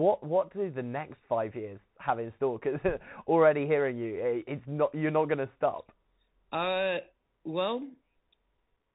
what what do the next five years have in store? Because already hearing you, it's not you're not going to stop. Uh, well,